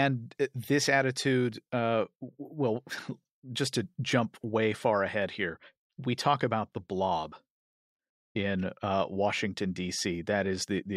And uh, this attitude, uh, well, just to jump way far ahead here, we talk about the blob in uh, Washington D.C. That is the the